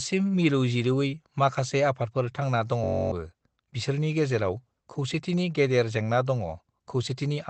दासिम मिरौ जिरौयै माखासे आफादफोर थांना दङब्लाबो बिसोरनि गेजेराव खौसेथिनि गेदेर जेंना दङ खौसेथिनि